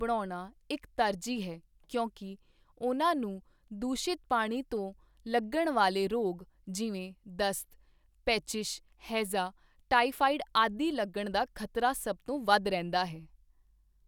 ਬਣਾਉਣਾ ਇੱਕ ਤਰਜੀਹ ਹੈ ਕਿਉਂਕਿ ਉਨ੍ਹਾਂ ਨੂੰ ਦੂਸ਼ਿਤ ਪਾਣੀ ਤੋਂ ਲੱਗਣ ਵਾਲੇ ਰੋਗ ਜਿਵੇਂ ਦਸਤ, ਪੇਚਿਸ਼, ਹੈਜ਼ਾ, ਟਾਇਫ਼ਾਇਡ ਆਦਿ ਲੱਗਣ ਦਾ ਖ਼ਤਰਾ ਸਭ ਤੋਂ ਵੱਧ ਰਹਿੰਦਾ ਹੈ।